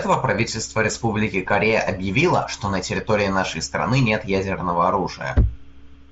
этого правительство Республики Корея объявило, что на территории нашей страны нет ядерного оружия.